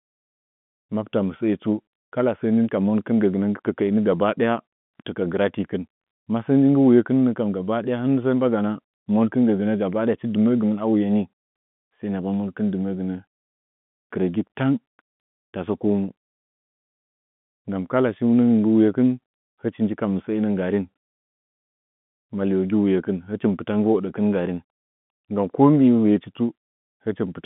Ma fɨtəa musəri tsu kala səə njin ka gəkɨndɨ bundɨ kəka kɨkəi gabadaya fɨtə ka giratikɨn, masə ny. Nggɨwuyebin nəkami gabadaya hɨnsəə mbagana monkin nəkam gabada achi dɨnəəgɨmin awuye ni mbagɨna monkin dɨməəgɨnə krəgi tang tasə komu nggam kala shinəngən nggɨwuyeki hɨchi nji ka mɨsəəinə nggarin ma liwo ggɨwuyekɨn hɨchin pɨta mggɨ hodəkin nggarim, shinouyedu tsu hɨchi mɨpɨta